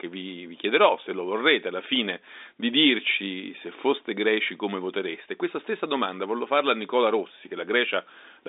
vi, vi chiederò se lo vorrete alla fine di dirci se foste greci come votereste. Questa stessa domanda voglio farla a Nicola Rossi che la Grecia la